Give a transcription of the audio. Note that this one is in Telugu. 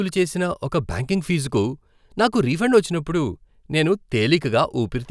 చేసిన ఒక బ్యాంకింగ్ ఫీజుకు నాకు రిఫండ్ వచ్చినప్పుడు నేను తేలికగా ఊపిరి